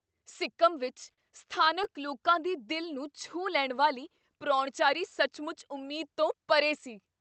ਸਿੱਕਮ ਵਿੱਚ ਸਥਾਨਕ ਲੋਕਾਂ ਦੀ ਦਿਲ ਨੂੰ ਛੂਹ ਲੈਣ ਵਾਲੀ ਪਰਾਹੁਣਚਾਰੀ ਸੱਚਮੁੱਚ ਉਮੀਦ ਤੋਂ ਪਰੇ ਸੀ।